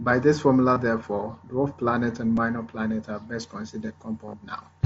By this formulation therefore, 'dwarf planet' and 'minor planet' are best considered compound nouns.